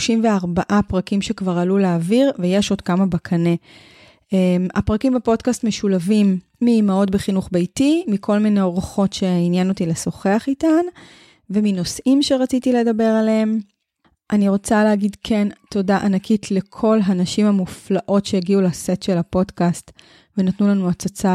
34 פרקים שכבר עלו לאוויר, ויש עוד כמה בקנה. אמ, הפרקים בפודקאסט משולבים מאימהות בחינוך ביתי, מכל מיני אורחות שעניין אותי לשוחח איתן, ומנושאים שרציתי לדבר עליהם. אני רוצה להגיד כן תודה ענקית לכל הנשים המופלאות שהגיעו לסט של הפודקאסט ונתנו לנו הצצה